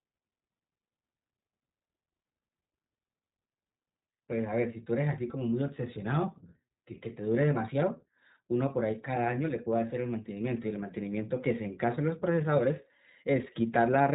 Pues a ver, si tú eres así como muy obsesionado, que, que te dure demasiado, uno por ahí cada año le puede hacer el mantenimiento. Y el mantenimiento que es en caso de los procesadores es quitar la